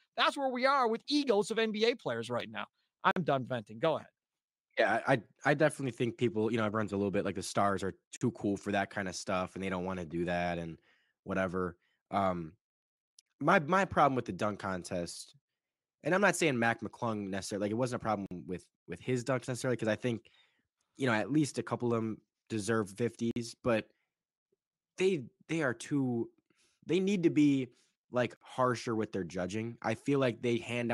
That's where we are with egos of NBA players right now. I'm done venting. Go ahead. Yeah, I I definitely think people, you know, everyone's a little bit like the stars are too cool for that kind of stuff and they don't want to do that and whatever. Um my my problem with the dunk contest, and I'm not saying Mac McClung necessarily, like it wasn't a problem with with his dunks necessarily, because I think you know, at least a couple of them deserve 50s, but they they are too they need to be like harsher with their judging. I feel like they hand